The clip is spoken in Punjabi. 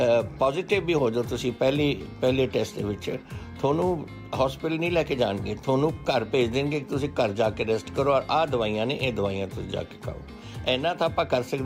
ਪੋਜ਼ਿਟਿਵ ਵੀ ਹੋ ਜਾਓ ਤੁਸੀਂ ਪਹਿਲੀ ਪਹਿਲੇ ਟੈਸਟ ਦੇ ਵਿੱਚ ਤੁਹਾਨੂੰ ਹਸਪੀਟਲ ਨਹੀਂ ਲੈ ਕੇ ਜਾਣਗੇ ਤੁਹਾਨੂੰ ਘਰ ਭੇਜ ਦੇਣਗੇ ਕਿ ਤੁਸੀਂ ਘਰ ਜਾ ਕੇ ਰੈਸਟ ਕਰੋ ਔਰ ਆ ਦਵਾਈਆਂ ਨੇ ਇਹ ਦਵਾਈਆਂ ਤੁਸੀਂ ਜਾ ਕੇ ਖਾਓ ਐਨਾ ਤਾਂ ਆਪਾਂ ਕਰ ਸਕਦੇ